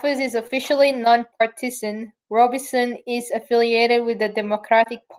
office is officially non-partisan, Robison is affiliated with the Democratic